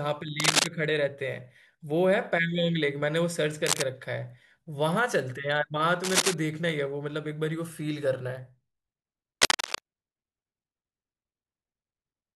जहाँ पे लेक पे खड़े रहते हैं वो है पैंगोंग लेक मैंने वो सर्च करके रखा है वहां चलते हैं यार वहां तो मेरे को देखना ही है वो मतलब एक बार ही वो फील करना है